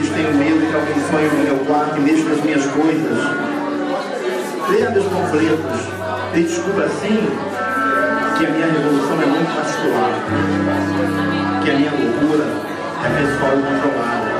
tenho medo que alguém sonhe no meu quarto e mexa nas minhas coisas. Leia meus panfletos e descubra assim que a minha revolução é muito particular, que a minha loucura é pessoal e controlada,